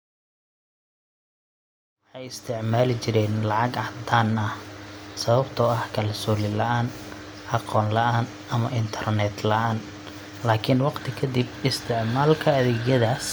dadka badankoodu waxay isticmaali jireen lacag caddaan ah, sababtoo ah kalsooni la’aan, aqoon la’aan ama internet la’aan. Laakiin waqti ka dib, isticmaalka adeegyadaas